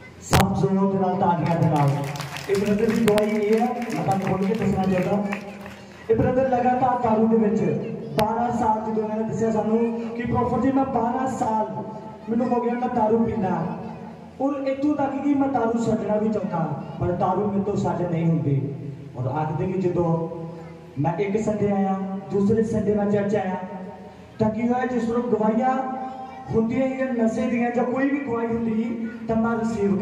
सब जोरों तालिया ब्रदर की गवाही है खोल के दसना चाहता ब्रदर लगातार दारू के बारह साल जो मैंने दसिया सू कि प्रोफर जी मैं बारह साल मैं हो गया मैं दारू पीना और इतों तक कि मैं दारू सजना भी चाहता पर दारू मेरे तो सज नहीं होंगी और आखते कि जो मैं एक संडे आया दूसरे संडे मैं चर्च आया तो कि जिस तरह गवाइया होंगे नशे दी जो कोई भी गवाही होंगी तो मैं रिसीव